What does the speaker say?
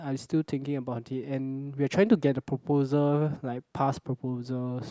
I still thinking about it and we're trying to get the proposal like past proposals